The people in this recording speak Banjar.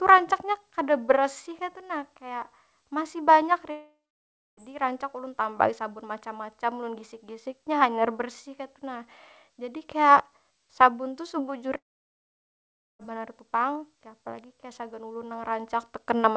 rancak nya kada beresih kaytu nah. Kaya, masih banyak Jadi rancak ulun tambahi sabun macam- macam, lun gisik- gisik nya hanyar bersih kaytu nah. Jadi kaya, sabun tu sebujurnya banar tu pang. Apalagi kaya sagan ulun nang rancak tekena